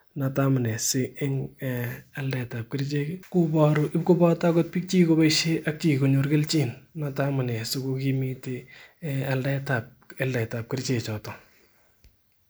noto amuune si altab kerichek kobaru bik chekikobaishen ak bik chekikonyor kelchin koboto chekikonyorunen kelchin.